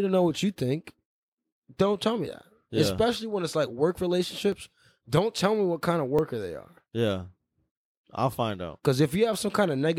to know what you think. Don't tell me that. Yeah. Especially when it's like work relationships. Don't tell me what kind of worker they are. Yeah. I'll find out. Because if you have some kind of negative